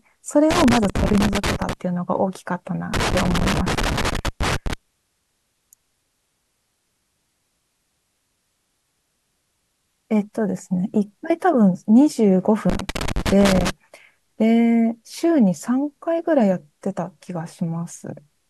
それをまず取り除けたっていうのが大きかったなって思います。えっとですね、1回多分25分で、で、週に3回ぐらいやってた気がします。